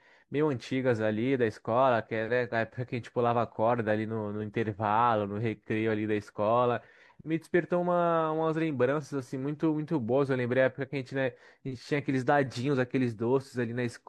Meio antigas ali da escola, que era a época que a gente pulava corda ali no, no intervalo, no recreio ali da escola. Me despertou uma, umas lembranças, assim, muito, muito boas. Eu lembrei a época que a gente, né? A gente tinha aqueles dadinhos, aqueles doces ali na